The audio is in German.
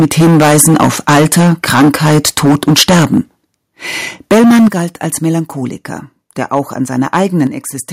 mit Hinweisen auf Alter, Krankheit, Tod und Sterben. Bellmann galt als Melancholiker, der auch an seiner eigenen Existenz